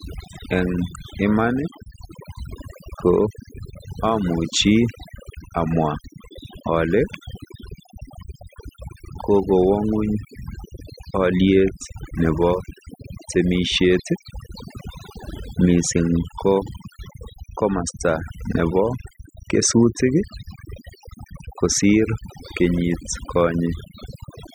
Eng iman ko amuchi amwa ale kokowa ng'weny oliet nebo temishet mising ko komosta nebo kesutik kosir kenyit konye.